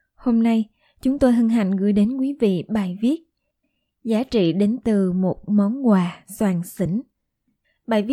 Hôm nay, chúng tôi hân hạnh gửi đến quý vị bài viết Giá trị đến từ một món quà soàn xỉn. Bài